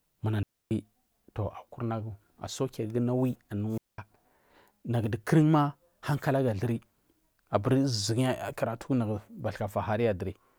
manada ayiri ganagu asaukirgu nawi dugul anu musha, nagudukurma hankalagu athuri zurguyi akaratiku nagu bathuka tahariya duri,